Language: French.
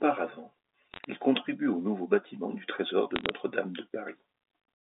Auparavant, il contribue au nouveau bâtiment du trésor de Notre-Dame de Paris.